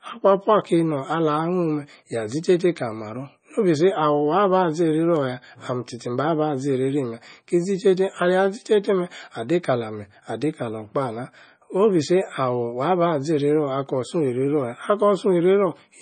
akuan-pua kei-nor. alah-ahnchiun meh, tazi-ta-tei kali-maror, no-be-say awor waba-zei reiror-yah ahm tchi-tchimba-ba zei-rei-rim yah, ki-zi tei-tei, alid zi-tei-tei meh, adei-kalami, adei-kalor-kpaah-nah. no-be-say awor wah-ba zei-rei-ro akor-sunh eirei-ro yah, akor-sunh eirei-ro.